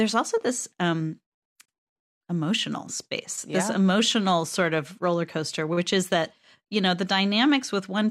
There's also this um, emotional space, yeah. this emotional sort of roller coaster, which is that you know the dynamics with one